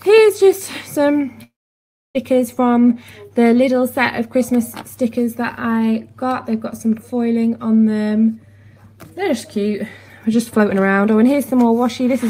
Here's just some stickers from the little set of Christmas stickers that I got. They've got some foiling on them. They're just cute. They're just floating around. Oh, and here's some more washi. This is